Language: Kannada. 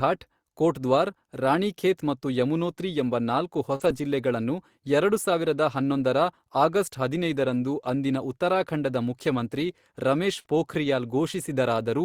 ಕೋಟ್ದ್ವಾರ್, ರಾಣಿಖೇತ್ ಮತ್ತು ಯಮುನೋತ್ರಿ ಎಂಬ ನಾಲ್ಕು ಹೊಸ ಜಿಲ್ಲೆಗಳನ್ನು ಎರಡು ಸಾವಿರದ ಹನ್ನೊಂದರ ಆಗಸ್ಟ್ ಹದಿನೈದರಂದು ಅಂದಿನ ಉತ್ತರಾಖಂಡದ ಮುಖ್ಯಮಂತ್ರಿ ರಮೇಶ್ ಪೋಖ್ರಿಯಾಲ್ ಘೋಷಿಸಿದರಾದರೂ